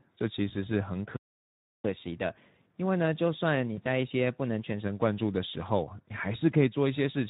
这其实是很可惜的。因为呢，就算你在一些不能全神贯注的时候，你还是可以做一些事